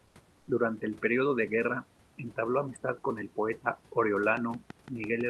Durante el período de guerra, entabló amistad con el poeta oriolano Miguel